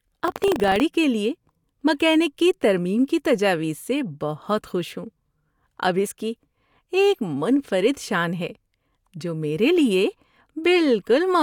اپنی گاڑی کے لیے میکینک کی ترمیم کی تجاویز سے بہت خوش ہوں۔ اب اس کی ایک منفرد شان ہے جو میرے لیے بالکل